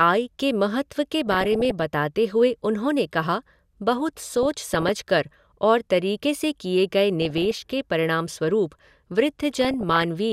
आई के महत्व के बारे में बताते हुए उन्होंने कहा, बहुत सोच समझकर और तरीके से किए गए निवेश के परिणामस्वरूप वृद्धजन मानवीय,